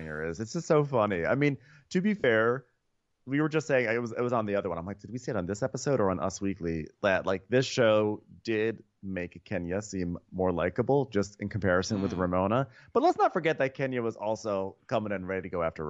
Singer is. It's just so funny. I mean, to be fair, we were just saying it was it was on the other one. I'm like, did we say it on this episode or on Us Weekly that like this show did make Kenya seem more likable just in comparison mm. with Ramona. But let's not forget that Kenya was also coming in ready to go after